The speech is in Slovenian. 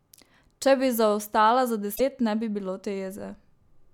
Če bi zaostala za deset, ne bi bilo te jeze.